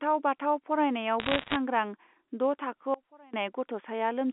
अनथाव बाथाव फरायनायावबो सांग्रां ड' थाखोआव फरायनाय गथ'साया